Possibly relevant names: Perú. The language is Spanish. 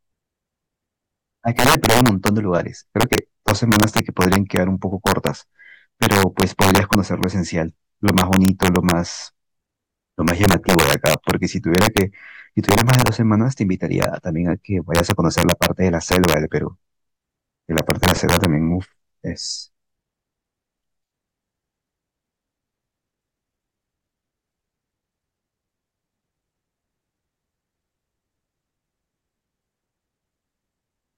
Acá en el Perú hay un montón de lugares. Creo que dos semanas te que podrían quedar un poco cortas, pero pues podrías conocer lo esencial, lo más bonito, lo más, lo más llamativo de acá. Porque si tuviera que, si tuvieras más de dos semanas, te invitaría a- también a que vayas a conocer la parte de la selva del Perú. Y la parte de la selva también, uf, es.